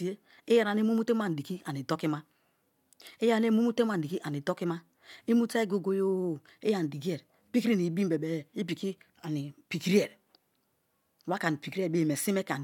tiye ane i mumu te ani diki ani dokima i mu saki goye-goye-o̱ i̱ ani dikie pikiri na ibim bebe-e i piki ani pikirie wa ke ani pikirie bo yeme si̱n me ke ani